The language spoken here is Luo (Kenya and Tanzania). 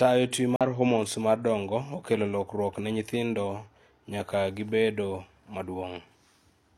Tayo twi mar hormones mar dongo okelo lokruok ne nyithindo nyaka gibedo maduong'